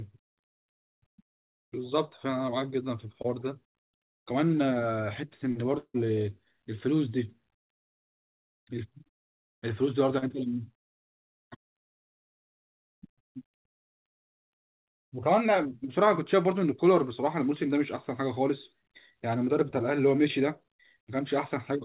بالظبط فانا معاك جدا في الحوار ده كمان آه، حته ان برضو ال- الفلوس دي الف- الفلوس دي برضو يعني أنت- وكمان أنا بصراحه كنت شايف برضو ان الكولر بصراحه الموسم ده مش احسن حاجه خالص يعني المدرب بتاع الاهلي اللي هو مشي ده ما كانش احسن حاجه